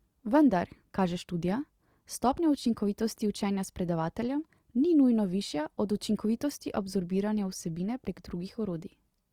Vendar, kaže študija, stopnja učinkovitosti učenja s predavateljem ni nujno višja od učinkovitosti absorbiranja vsebine prek drugih orodij.